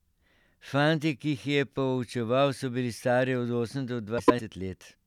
Fanti, ki jih je poučeval, so bili stari od osem do dvajset let.